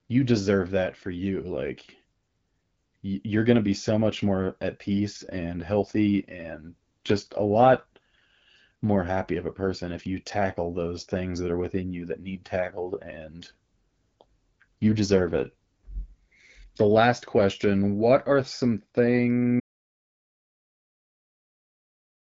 you deserve that for you. Like you're going to be so much more at peace and healthy and just a lot more happy of a person if you tackle those things that are within you that need tackled and you deserve it. The last question, what are some things